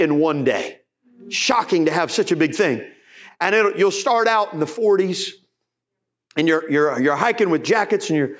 in one day. Shocking to have such a big thing. And you'll start out in the 40s, and you're, you're, you're hiking with jackets and you're,